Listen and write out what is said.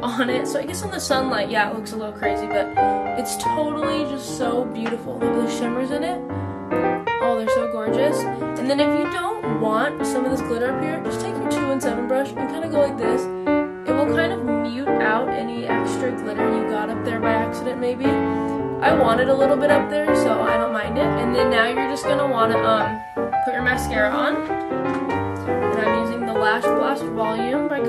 on it. So I guess in the sunlight, yeah, it looks a little crazy, but it's totally just so beautiful. Look at the shimmers in it. Oh, they're so gorgeous. And then if you don't want some of this glitter up here, just take your 2 and 7 brush and kind of go like this. It will kind of mute out any extra glitter you got up there by accident maybe. I want it a little bit up there, so I don't mind it. And then now you're just gonna wanna um, put your mascara on. And I'm using the Lash Blast Volume by